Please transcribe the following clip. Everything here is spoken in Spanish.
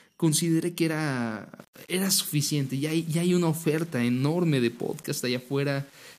consideré que era, era suficiente. Ya hay, una oferta enorme de podcast allá afuera,